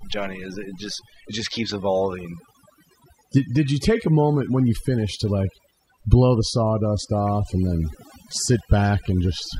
Johnny, is it just it just keeps evolving. Did did you take a moment when you finished to like blow the sawdust off and then sit back and just